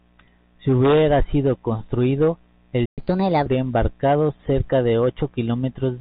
Si hubiera sido construido, el túnel habría embarcado cerca de ocho kilómetros